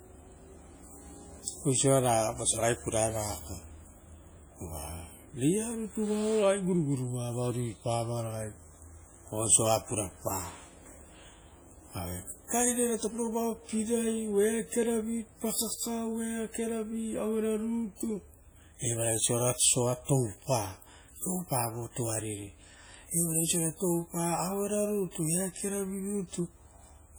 oisira vosia raga puro eva ako uva rearutu va guroguroia vao raga oa oisoa purapa aue kakaevure tapovao regeri oea kerovi aura rutu, evaraia osa toupa toupavo tuariri, evaraia osa toupa aueraia eakeravirutu